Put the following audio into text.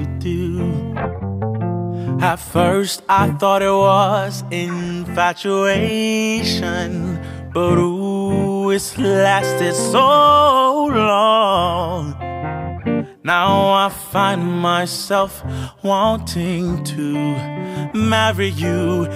do. At first, I thought it was infatuation, but ooh, it's lasted so long. Now I find myself wanting to marry you